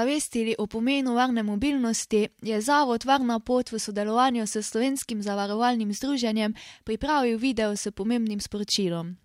ozavestili o pomenu varne mobilnosti, je zavod Varna pot v sodelovanju s Slovenskim zavarovalnim združenjem pripravil video s pomembnim sporočilom.